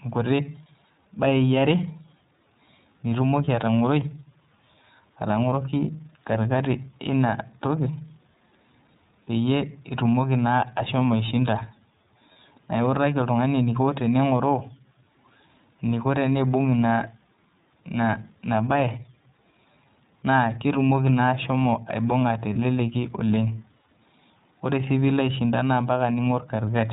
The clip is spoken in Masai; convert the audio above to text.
nkuti bayei are nitumoki atangoroi atangoroki katikati eina toki naa iutaki oltung'ani enaiko teneng'oroo eneiko teneibung ina baye naa ketumoki naa ashomo aibung'a teleleki oleng ore sii peeilo aishinda naa ompaka ning'or katikati